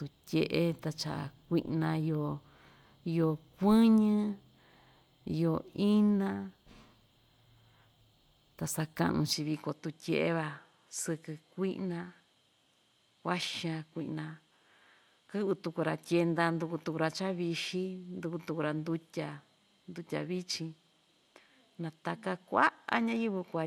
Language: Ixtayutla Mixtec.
tutye'e tacha'a kui'na yo iyo kuɨñi iyo ina ta saka'nu‑chi viko tutye'e van sɨkɨ kui'na kua'a xan kui'na kɨ'vɨ tuku‑ra tyenda nduku tuku‑ra chavixi nduku tuku‑ra ndutya ndutya vichin nataka kua'a ñayɨvɨ